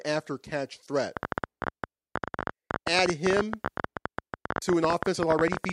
after catch threat, add him to an offense that already